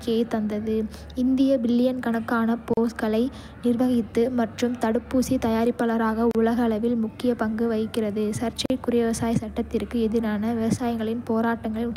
நம்பிக்கையைத் தந்தது, India billion கணக்கான டோஸ்களை நிர்வகித்தது மற்றும் தடுப்பூசி தயாரிப்பாளராக உலகளவில் முக்கிய பங்கு வகிக்கிறது.சர்ச்சைக்குரிய விவசாயச் சட்டங்களுக்கு எதிரான விவசாயிகளின் போராட்டங்களின்